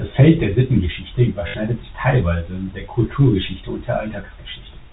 Das Feld der Sittengeschichte überschneidet sich teilweise mit der Kulturgeschichte und der Alltagsgeschichte.